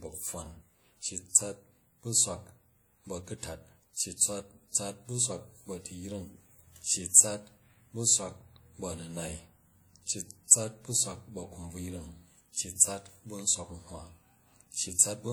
bu apfwon, cyi tsat bu swak bu a̱ku̱tat, cyi tsat bu swak bu a̱tiyring, cyi tsat bu swak bu a̱ninai, cyi tsat bu swak bu a̱tiyring, cyi tsat bu swak bunhwa, cyi tsat bu